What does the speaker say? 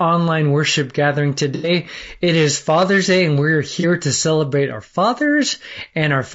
Online Worship Gathering today. It is Father's Day, and we're here to celebrate our fathers and our